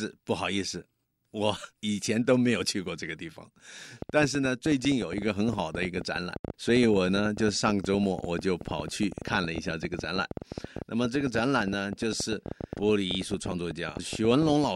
是不好意思。我以前都没有去过这个地方，但是呢，最近有一个很好的一个展览，所以，我呢就上个周末我就跑去看了一下这个展览。那么，这个展览呢，就是玻璃艺术创作家许文龙老